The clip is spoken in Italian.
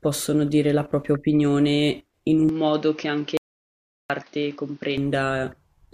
possono dire la propria opinione in un modo che anche parte comprenda